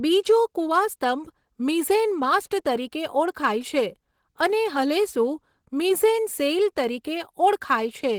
બીજો કુવાસ્તંભ mizzen mast તરીકે ઓળખાય છે અને હલેસું મિઝેન સેઈલ તરીકે ઓળખાય છે.